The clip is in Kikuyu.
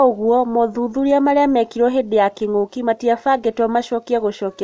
ũguo mothuthuria marĩa mekirwo hĩndĩ ya kĩng'ũki matiabangĩtwo macokio gũcokia